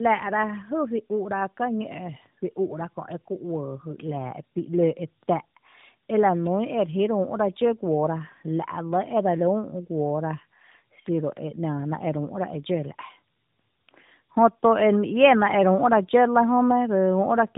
‘laa’ra jý jui úu’ra ka ñǿ’ juú úu’ra kö eku uɇɇ jy ‘laa e pi lǿǿ’ tⱥⱥ’ ela nún eri jíreúu’ra dxǿ guoora, la’ re lɇ e ‘nⱥ’ li üü’ guoora xiru e ‘naana ere úu’ra e dxǿ la’, jötu ere mi iéna ere úu’ra dxǿ lɇ jönɇ ry úu’ra